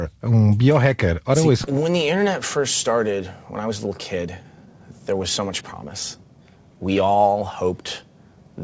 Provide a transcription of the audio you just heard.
um biohacker. Ora, Sim. ouçam When the internet first started, when I was a little kid, there was so much promise. We all hoped